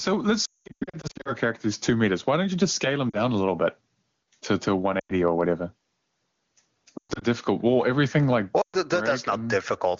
So let's say you create this hero character who's two meters. Why don't you just scale them down a little bit to, to 180 or whatever? is that difficult? Well, everything like well, th- th- that's and... not difficult.